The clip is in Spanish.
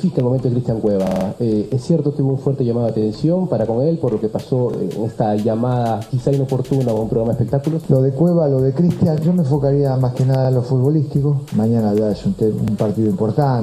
el momento de Cristian Cueva? Eh, es cierto, que tuvo un fuerte llamado de atención para con él por lo que pasó en esta llamada quizá inoportuna a un programa de espectáculos. Lo de Cueva, lo de Cristian, yo me enfocaría más que nada en lo futbolístico. Mañana ya es un, partido importante.